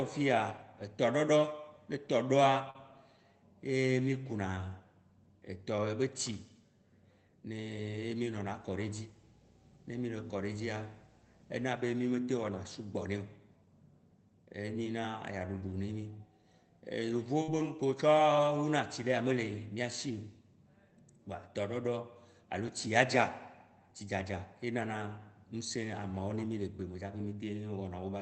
fiya, etɔɖɔɖɔ, ne tɔ ɖɔa, ye mì ku na etɔ be tsi, ye mì nɔna kɔ ɖe dzi. Ne mì le kɔ ɖe dzia, ena be mì me tem wɔna sugbɔ nɛ o. Enyina ayaɖuɖu ne mi, eye yovowo be nukɔ tsɔ wona tsi na nɛ mele mia sil o kpoa tɔɖɔɖɔ, alo tsi ya dza, tsigadza, ye nana ŋse amawo ne mì le gbe me tsaƒe mitem wɔna wo va